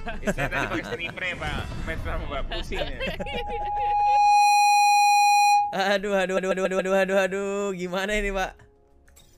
Pak. Ya, tadi pakai sniper, Pak. Main sama Pak pusing ya. Aduh, aduh, aduh, aduh. Gimana ini, Pak?